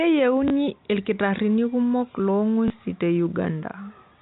Keyieuni ilkitarrini kumok loo ng'wesi te Uganda.